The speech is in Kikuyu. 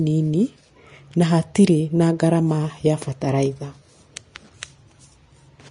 nini na hatirĩ na ngarama ya bataraitha.